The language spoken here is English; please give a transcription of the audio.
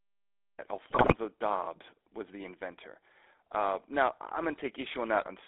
that Alfonso Dobbs was the inventor. Uh, now, I'm going to take issue on that on